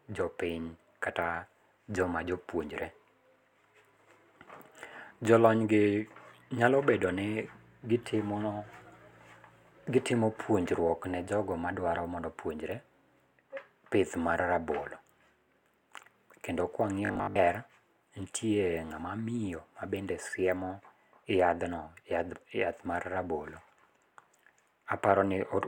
jopiny kata joma jopuonjre. Jolony gi nyalo bedo ni gitimo, gitimo puonjruok nejogo madwaro mondo opuonjre pith mar rabolo kendo kwangiyo maber nitie ng'ama miyo mabende siemo yadhno, yadh ,yath mar rabolo. Aparoni